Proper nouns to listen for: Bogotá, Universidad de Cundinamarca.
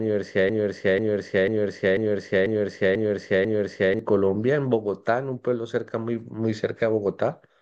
Universidad de Colombia, en Bogotá, en un pueblo cerca, muy, muy cerca de Bogotá.